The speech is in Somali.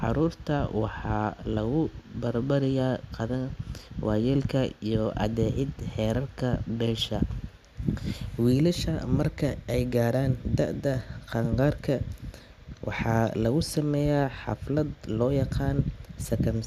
Carruurta waxaa lagu barbaariyaa qadarin waayeelka iyo adeecid xeerarka beesha. Wiilasha marka ay gaaraan da’da qaangaarka, waxaa lagu sameeyaa xaflad loo yaqaan